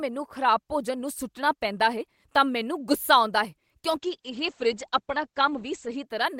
ਮੈਨੂੰ ਖ਼ਰਾਬ ਭੋਜਨ ਨੂੰ ਸੁੱਟਣਾ ਪੈਂਦਾ ਹੈ ਤਾਂ ਮੈਨੂੰ ਗੁੱਸਾ ਆਉਂਦਾ ਹੈ ਕਿਉਂਕਿ ਇਹ ਫਰਿੱਜ ਆਪਣਾ ਕੰਮ ਵੀ ਸਹੀ ਤਰ੍ਹਾਂ